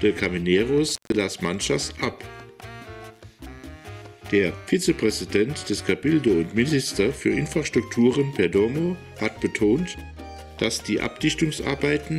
de Camineros las Manchas ab. Der Vizepräsident des Cabildo und Minister für Infrastrukturen Perdomo hat betont, dass die Abdichtungsarbeiten